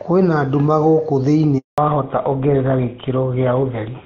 kwĩna ndũma guku thĩĩni wahota ongerera gĩkĩro giaũtherĩ